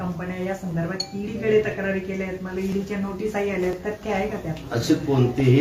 कंपन्या या संदर्भात ईडीकडे तक्रारी केल्या आहेत मला ईडीच्या नोटीसही आल्या आहेत तर ते आहे का त्या अशी कोणतीही